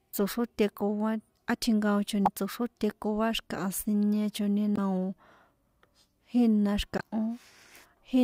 tsoxrótekoa á tjinkaochoni tsoxrótekoa xi̱kaha siniechoni o̱ jína xi̱kahón